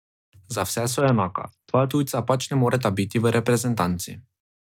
Za vse so enaka, dva tujca pač ne moreta biti v reprezentanci.